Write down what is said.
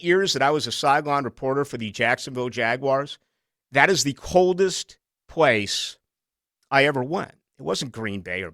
years that I was a sideline reporter for the Jacksonville Jaguars, that is the coldest place I ever went. It wasn't Green Bay or